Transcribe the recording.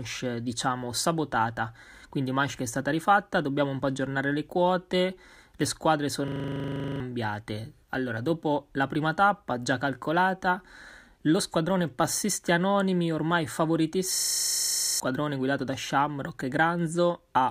manche, diciamo, sabotata. Quindi manche che è stata rifatta, dobbiamo un po' aggiornare le quote, le squadre sono cambiate. Allora, dopo la prima tappa già calcolata, lo squadrone passisti anonimi ormai favoritissimo, squadrone guidato da Shamrock e Granzo a